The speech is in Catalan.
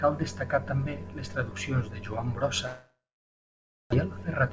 Cal destacar també les traduccions de Joan Brossa Gabriel Ferrater.